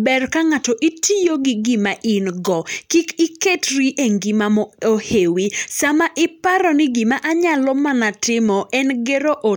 Ber ka ng'ato itiyo gi gima ingo, kik iketri e ngima mo ohewi, sama iparoni gima anyalo mana timo en gero ot